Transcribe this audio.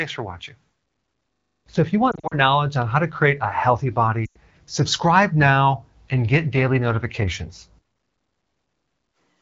Thanks for watching. So if you want more knowledge on how to create a healthy body, subscribe now and get daily notifications.